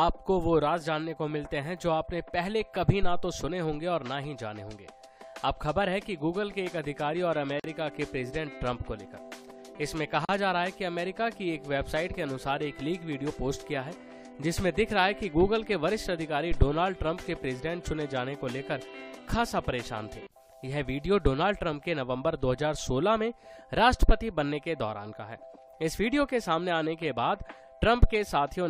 आपको वो राज जानने को मिलते हैं जो आपने पहले कभी ना तो सुने होंगे और ना ही जाने होंगे अब खबर है कि गूगल के एक अधिकारी और अमेरिका के प्रेसिडेंट ट्रंप को लेकर इसमें कहा जा रहा है कि अमेरिका की एक वेबसाइट के अनुसार एक लीक वीडियो पोस्ट किया है जिसमें दिख रहा है कि गूगल के वरिष्ठ अधिकारी डोनाल्ड ट्रंप के प्रेसिडेंट चुने जाने को लेकर खासा परेशान थे यह वीडियो डोनाल्ड ट्रंप के नवंबर 2016 में राष्ट्रपति बनने के दौरान का है इस वीडियो के सामने आने के बाद ट्रंप के साथियों